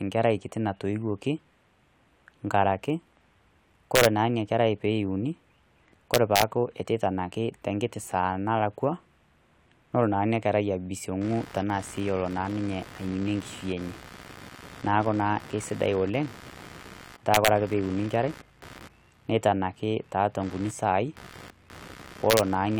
enkerai kiti natoiwoki enkaraki, kore naa ina kerai pee euni, kore peitu eitanaki tenkiti saa nalakwa, nelo naa ina kerai aibisiong'u tanaa sii aiminie enkishui enye. Neaku naa keisidai oleng' metaa kore ake pee euni enkerai, neitanaki toonkuti saai peelo naa ina